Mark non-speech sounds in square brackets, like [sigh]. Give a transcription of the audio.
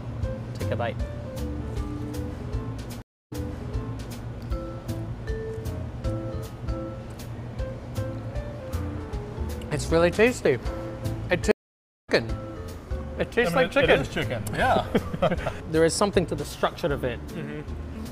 Take a bite. It's really tasty. It tastes chicken. It tastes I mean, like it, chicken. It is chicken, yeah. [laughs] there is something to the structure of it mm -hmm.